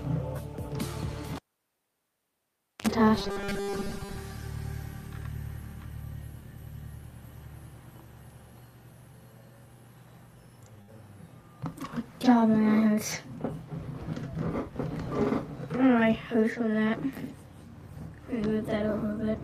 contest. Good job, man. Alright, who's for that? Move that a little bit.